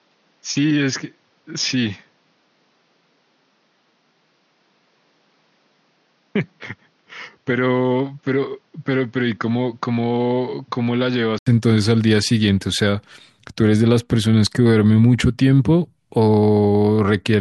Sí, es que sí. Pero, pero, pero, pero, ¿y cómo, cómo, cómo la llevas entonces al día siguiente? O sea, ¿tú eres de las personas que duerme mucho tiempo o requieres